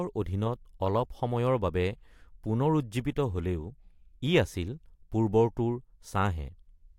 অধীনত অলপ সময়ৰ বাবে পুনৰুজ্জীৱিত হ’লেও ই আছিল পূৰ্বৰটোৰ ছাঁহে।